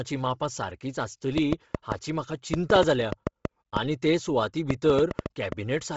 मापां सारकींच आसतलीं हाची म्हाका चिंता जाल्या आनी ते सुवातेभितर कॅबिनेट